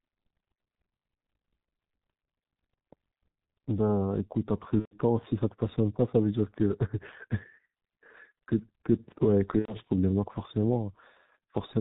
ben, écoute, après 8 ans, si ça te passionne pas, ça veut dire que que, que, ouais, qu'il problème. Donc forcément, forcément,